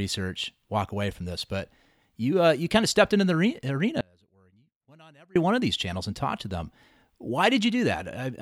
research, walk away from this, but you uh, you kind of stepped into the arena, one of these channels and talked to them. Why did you do that? I,